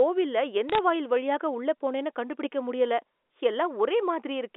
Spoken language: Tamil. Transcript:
கோவில்ல எந்த வாயில் வழியாக உள்ள போனேனு கண்டு பிடிக்க முடியல எல்லாமே ஒரே மாதிரி இருக்கே